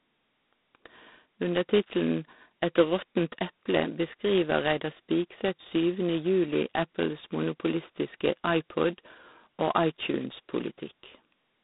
Under tittelen "Et råttent eple" beskriver Reidar Spigseth 7. juli Apples monopolistiske iPod- og iTunes-politikk.